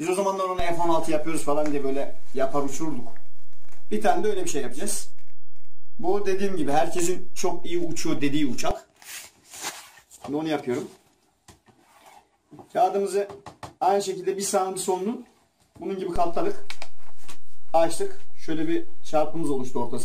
biz o zamanlar onu F-16 yapıyoruz falan diye böyle yapar uçurduk. Bir tane de öyle bir şey yapacağız. Bu dediğim gibi herkesin çok iyi uçuyor dediği uçak. Şimdi onu yapıyorum. Kağıdımızı Aynı şekilde bir sağını bir solunu bunun gibi katladık. Açtık. Şöyle bir çarpımız oluştu